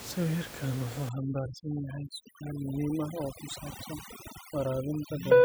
Sawirkan wuxuu xambaarsan yahay su’aal muhiim ah oo ku saabsan waraabinta beerta.